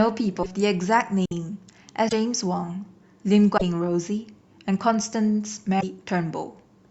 know people have the exact name as James Wong Lim Guat Kheng Rosie and Constance Mary Turnbull